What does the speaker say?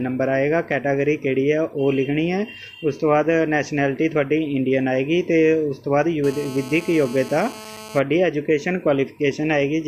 number ਆਏਗਾ category ਕਿਹੜੀ ਹੈ ਉਹ ਲਿਖਣੀ ਹੈ ਉਸ ਤੋਂ ਬਾਅਦ ਨੈਸ਼ਨੈਲਿਟੀ ਤੁਹਾਡੀ ਇੰਡੀਅਨ ਆਏਗੀ ਤੇ ਉਸ ਤੋਂ ਬਾਅਦ ਵਿਦਿਅਕ ਯੋਗਤਾ ਤੁਹਾਡੀ ਐਜੂਕੇਸ਼ਨ ਕੁਆਲੀਫਿਕੇਸ਼ਨ ਆਏਗੀ